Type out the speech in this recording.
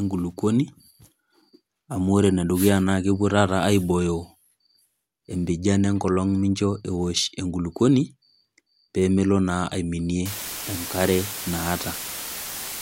ekulukuoni, amu ore ene dukuya naa epuo taata aibooyo empijan enkolong' pee meosh enkulukuoni, pee melo naa aiminie enkare naata.